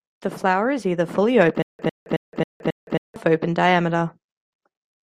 The flower is either fully open half open diameter.